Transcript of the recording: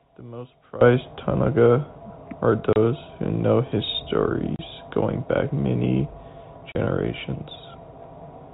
The most prized taonga are those with known histories going back many generations.